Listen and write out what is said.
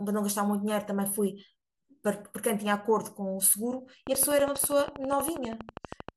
para não gastar muito dinheiro, também fui para, por quem tinha acordo com o seguro, e a pessoa era uma pessoa novinha,